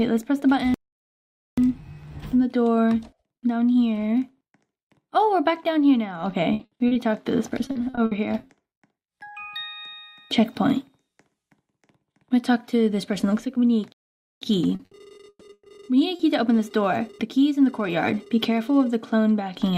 let's press the button. Open the door. Down here. Oh, we're back down here now. Okay. We already talked to this person. Over here. Checkpoint. I'm gonna talk to this person. Looks like we need a key. We need a key to open this door. The key is in the courtyard. Be careful of the clone backing it